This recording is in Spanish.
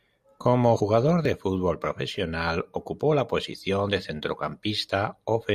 Como jugador de fútbol profesional ocupó la posición de centrocampista